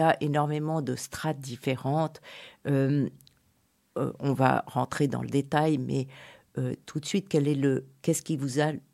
a énormément de strates différentes. Euh, euh, on va rentrer dans le détail, mais tout de suite, quel est le, qu'est-ce qui vous a